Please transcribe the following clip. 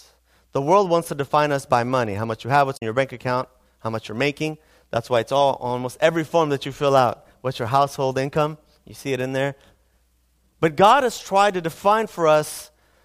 The world wants to define us by money: how much you have, what's your bank account, how much you're making. That's why it's all almost every form that you fill out. What's your household income? You see it in there. But God has tried to define for us